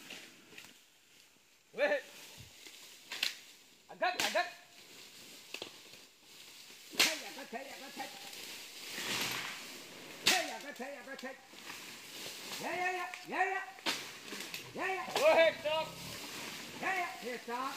Wait. Agak, agak. Hey, agak, hey, agak, hey. Hey, agak, hey, agak, hey. Yeah, yeah, yeah, yeah, yeah. Yeah, yeah. stop. Yeah, yeah, stop.